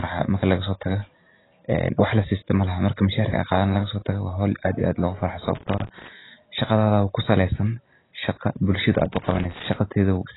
farxaayo marka laga soo tago wax lasiisto malahan, marka mishaarka aad qaadaneyso laga soo tago waa howl aad iyo aad loogu farxo sababtoo ah shaqadaadaba kusaleysan shaqo bulshada aad uqabaneyso, shaqo sideedaba